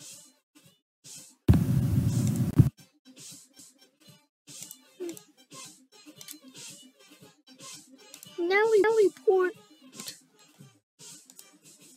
Now report.